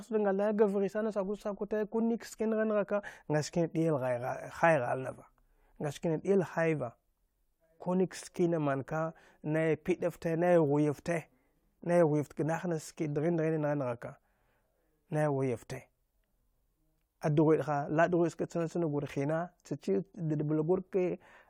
zud nglaya ga vghi sana saku du saku wude kunik ski ngha nghaka nga ski na dill hai ghainava nga ksina dil hai va ku nik skina man ka nai piɗa fte nai ghuyafte nai ghuyafta ga nati nas ski dghin shin ngha nghaka nai ghuyafte a dghwiɗ ha la’a dgwiɗ chki chan chna gur hina dida bia gur ki